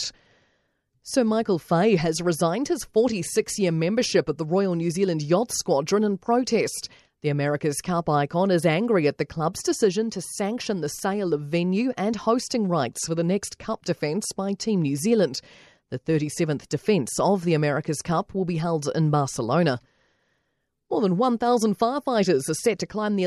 Sir Michael Fay has resigned his 46 year membership at the Royal New Zealand Yacht Squadron in protest. The America's Cup icon is angry at the club's decision to sanction the sale of venue and hosting rights for the next Cup defence by Team New Zealand. The 37th defence of the America's Cup will be held in Barcelona. More than 1,000 firefighters are set to climb the